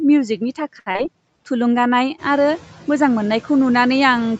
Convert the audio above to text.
मिउजिकनि थाखाय थुलुंगानाय आरो मोजां मोन्नायखौ नुनानै आं